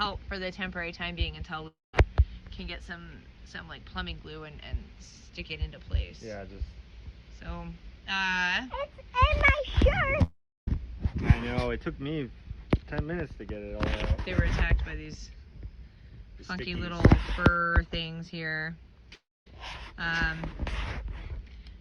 help for the temporary time being until can get some some like plumbing glue and, and stick it into place. Yeah, just. So, uh. It's in my shirt! I know, it took me 10 minutes to get it all out. They were attacked by these the funky stickies. little fur things here. Um.